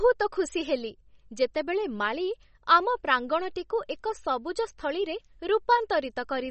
ବହୁତ ଖୁସି ହେଲି, ଯେତେବେଳେ ମାଳୀ ଆମ ପ୍ରାଙ୍ଗଣଟିକୁ ଏକ ସବୁଜ ସ୍ଥଳୀରେ ରୂପାନ୍ତରିତ